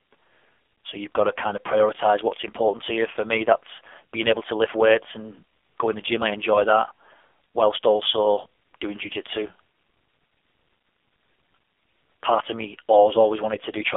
so you've got to kind of prioritize what's important to you. For me, that's being able to lift weights and go in the gym. I enjoy that, whilst also doing jiu-jitsu. Part of me always always wanted to do